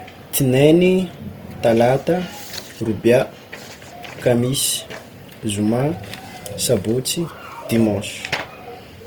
Tinainy, talata, robià, kamisy, zoma, sabotsy, dimanche.